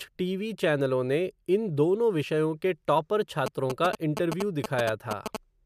TV चैनलों ने, इन दोनों विषयों के टॉपर छात्रों का इंटरव्यू दिखाया था.